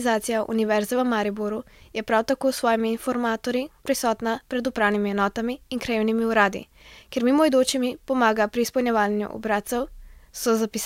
organizacija Univerze v Mariboru je prav tako s svojimi informatorji prisotna pred upravnimi enotami in krajevnimi uradi, kjer mimoidočim pomaga pri izpolnjevanju obrazcev, so